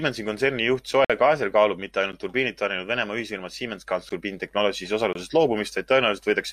Siemensi kontserni juht Joe Kaeser kaalub mitte ainult turbiinid tarninud Venemaa ühisfirma Siemens Gas Turbines Technologies osalusest loobumist, vaid tõenäoliselt võidakse